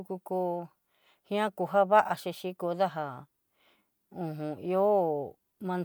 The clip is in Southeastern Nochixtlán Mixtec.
tiuku kó ihá ko java xhixi kudajan uj ihó